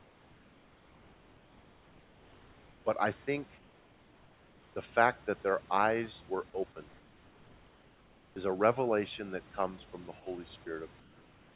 But I think the fact that their eyes were opened is a revelation that comes from the Holy Spirit of God.